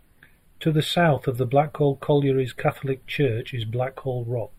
To the south of the Blackhall Colliery's Catholic church is Blackhall Rocks.